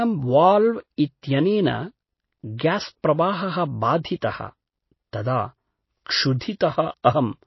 valve इत्यनेन ग्यास्प्रवाहः बाधितः, तदा क्षुधितः अहं